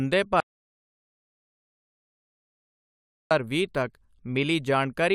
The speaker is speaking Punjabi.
ਵੰਦੇ ਭਾਰਤ ਹਜ਼ਾਰ ਵੀਹ ਤੱਕ ਮਿਲੀ ਜਾਣਕਾਰੀ